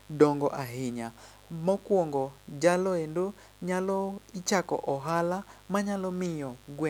dongo ahinya. Mokwongo jaloendo nyalo chako ohala, manyalo miyo gweng'